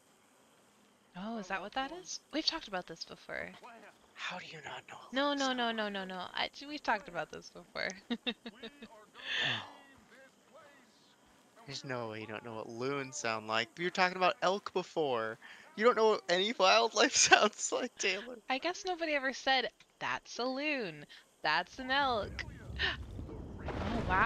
Oh, is that what that is? We've talked about this before. How do you not know? No, no, no, no, no, no. we've talked about this before. There's no way you don't know what loons sound like. We were talking about elk before. You don't know what any wildlife sounds like, Taylor. I guess nobody ever said, that's a loon. That's an elk. oh, wow.